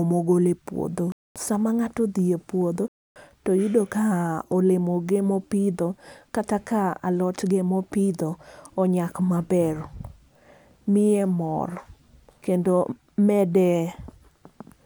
ma ogolo e puodho. Sama ng'ato odhi e puodho, to oyudo ka olemo ge mopidho, kata ka alot ge mopidho onyak maber, miye mor, kendo mede,